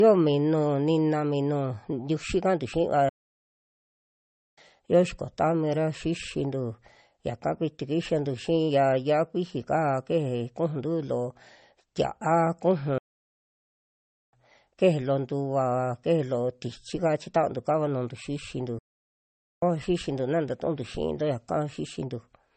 yio minu nina minu ntuixi ka'antu xiivaya yio xiko tami'ra xixintu, yaka kuiti kixantu xii ya yia'a kuiji'ka keje kijuntu loo tia'a, kujun keje loo ntuvaa, keje loo tichi'ka chitaantu kava nuuntu xixintu xixintu na nta tu'untu xiinto, yaaka xixintu.